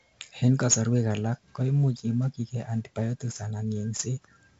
en kasorwek alak, koimuch imokyigei antibiotics anan yengset